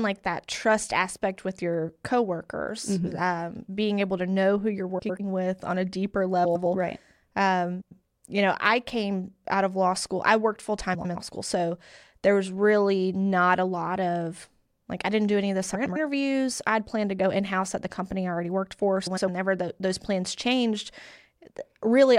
like that trust aspect with your coworkers, mm-hmm. um, being able to know who you're working with on a deeper level. Right. Um, you know, I came out of law school. I worked full time in law school, so there was really not a lot of like I didn't do any of the summer interviews. I'd planned to go in house at the company I already worked for. So whenever the, those plans changed, really